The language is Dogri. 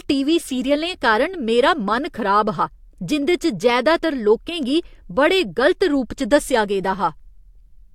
टी.वी. सीरियलें कारण मेरा मन खराब हा, जिं'दे च जैदातर लोकें गी बड़े गलत रूप च दस्सेआ गेदा हा।